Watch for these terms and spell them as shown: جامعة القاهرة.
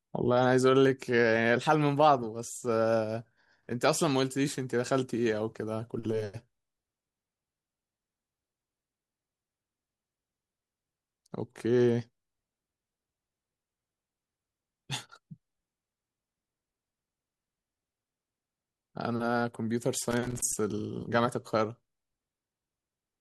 والله انا عايز اقول لك آه، الحال من بعضه بس آه، انت اصلا ما قلتليش انت دخلتي ايه او كده كلية اوكي انا كمبيوتر ساينس جامعة القاهرة